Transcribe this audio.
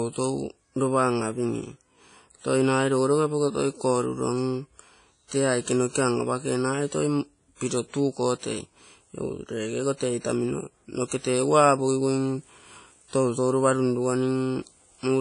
toutou ropa anapining, toi nagai toi piro tuu kotei. Egu rego ogo tee itamino noke lee egu apogigui toitou repa runrugonim,